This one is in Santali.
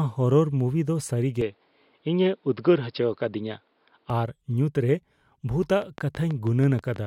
ᱦᱚᱨᱚᱨ ᱢᱩᱵᱷᱤ ᱫᱚ ᱥᱟᱹᱨᱤᱜᱮ ᱤᱧᱮ ᱩᱫᱽᱜᱟᱹᱨ ᱦᱚᱪᱚ ᱟᱠᱟᱫᱤᱧᱟᱹ ᱟᱨ ᱧᱩᱛ ᱨᱮ ᱵᱷᱩᱛᱼᱟᱜ ᱠᱟᱛᱷᱟᱧ ᱜᱩᱱᱟᱹᱱ ᱟᱠᱟᱫᱟ